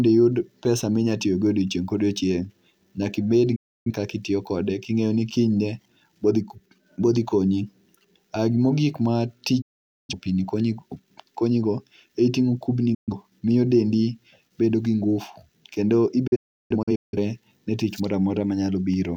iyud pesa ma inyalo ntiyogo odiechieng' ka odiechieng‘, nyaka ibed kaka itiyo kode king'eyo ni kinyne be odhi konyi. Mogik ma tich pini konyigo, eting'o kubnigo miyo dendi bedo gi ngufu kendo ibet ng'at moikre ni tich moro amora mobiro.